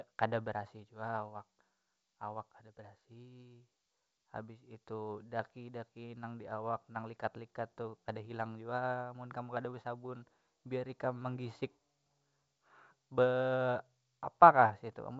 kada berasih jua awak awak kada berasih habis itu daki daki nang di awak nang likat likat tuh kada hilang jua mun kam kada besabun biar ikam manggisik be apa kah situ